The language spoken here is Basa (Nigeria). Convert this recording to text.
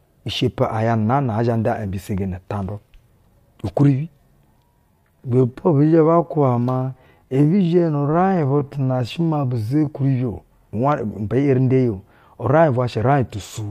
i shepi aƞ yaa nu una ana ɛɛ zhɛ nda aƞimbesegeni ya taƞdu. Ukwuribi. Ibɛ po abɛ kwuba maa bu za-ukwuribi o uwan, enen be eri nda iyi o, uraiƞ tusuu.